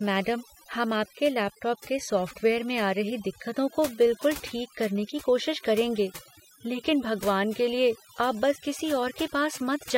madam, हम आपके laptop के सॉफ़्टवेयर में आ रही दिक्कतों को बिलकुल ठीक करने की कोशिश करेंगे, लेकिन भगवान के लिए, आप बस किसी और के पास मत